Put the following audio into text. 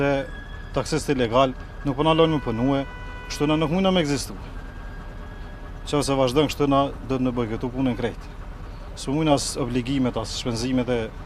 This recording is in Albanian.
se taksit ilegal nuk përna po lojnë më pënue, kështu në nuk në me egzistu. Qo se vazhdojnë kështu në do të me bëjë këtu punën krejtë së mund as obligimet, as shpenzimet e